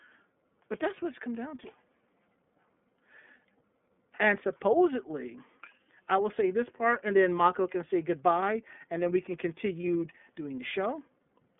but that's what it's come down to. And supposedly, I will say this part, and then Mako can say goodbye, and then we can continue doing the show.